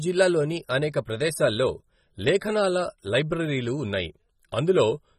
జిల్లాలోని అనేక ప్రదేశాల్లో లేఖనాల లైబ్రరీలు ఉన్నాయి, అందులో